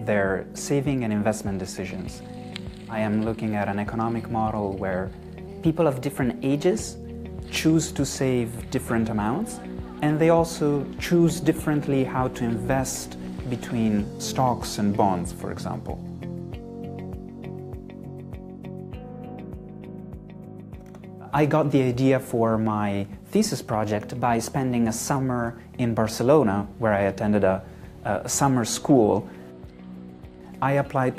their saving and investment decisions. I am looking at an economic model where people of different ages choose to save different amounts and they also choose differently how to invest between stocks and bonds, for example. I got the idea for my thesis project by spending a summer in Barcelona, where I attended a uh, summer school. I applied